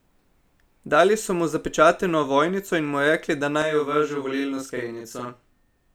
Dali so mu zapečateno ovojnico in mu rekli, da naj jo vrže v volilno skrinjico.